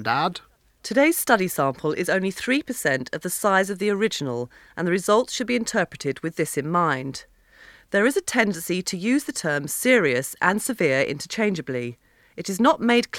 add. Today's study sample is only 3% of the size of the original, and the results should be interpreted with this in mind. There is a tendency to use the terms serious and severe interchangeably. It is not made